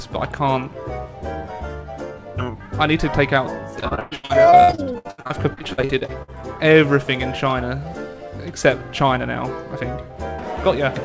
but I can't. I need to take out uh, China first. Like, I've capitulated everything in China, except China now, I think. Got ya.